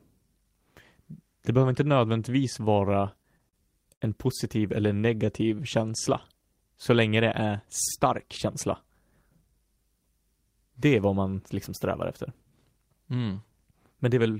Det behöver inte nödvändigtvis vara en positiv eller negativ känsla. Så länge det är stark känsla. Det är vad man liksom strävar efter. Mm. Men det är väl